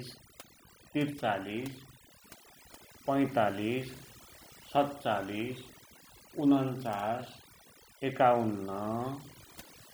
त्रिचालिस, पैचालिस, सत्चालिस, उनन्चास, एकावन्न,